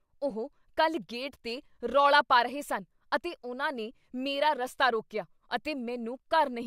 ਉਹ ਕੱਲ੍ਹ ਗੇਟ 'ਤੇ ਰੌਲਾ ਪਾ ਰਹੇ ਸਨ ਅਤੇ ਉਹਨਾਂ ਨੇ ਮੇਰਾ ਰਸਤਾ ਰੋਕੀਆ, ਅਤੇ ਮੈਨੂੰ ਘਰ ਨਹੀਂ